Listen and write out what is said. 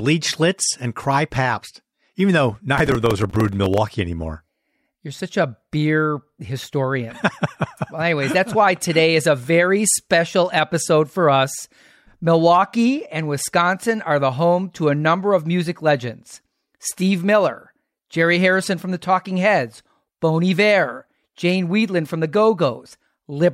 bleed Schlitz and cry Pabst, even though neither of those are brewed in Milwaukee anymore. You're such a beer historian. well, anyways, that's why today is a very special episode for us. Milwaukee and Wisconsin are the home to a number of music legends Steve Miller, Jerry Harrison from the Talking Heads, Bon Iver, Jane Wiedlin from the Go Go's,